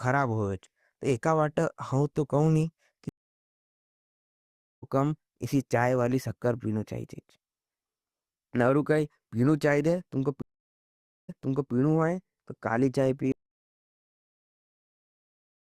ख़राब होय। कम ऐसी चाय वाली शक्कर पीनो जयचेच। ऐसी चाय पियोच जिसमे शक्कर कम होयेच। तुमको पीनो जयोच तो काली चाय पियो,